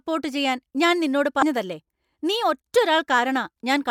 Support ചെയ്യാൻ ഞാൻ നിന്നോട് പറഞ്ഞതല്ലേ ! നീ ഒറ്റൊരാൾ കാരണാ ഞാൻ